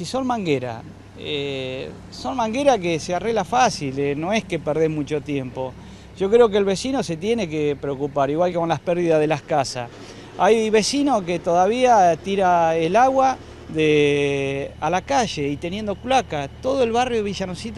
son mangueras, son mangueras que se arregla fácil, no es que perdés mucho tiempo. Yo creo que el vecino se tiene que preocupar, igual que con las pérdidas de las casas. Hay vecinos que todavía tira el agua a la calle y teniendo cloaca. Todo el barrio de